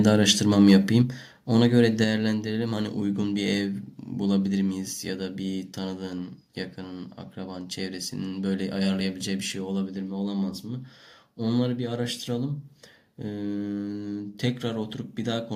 araştırmamı yapayım. Ona göre değerlendirelim. Hani uygun bir ev bulabilir miyiz? Ya da bir tanıdığın, yakının, akraban, çevresinin böyle ayarlayabileceği bir şey olabilir mi, olamaz mı? Onları bir araştıralım. Ee, tekrar oturup bir daha